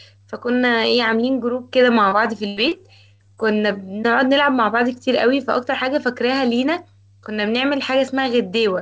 فكنا ايه عاملين جروب كده مع بعض في البيت كنا بنقعد نلعب مع بعض كتير قوي فاكتر حاجه فاكراها لينا كنا بنعمل حاجه اسمها غديوه